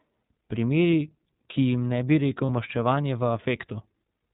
Primeri, ki jim ne bi rekel maščevanje v afektu.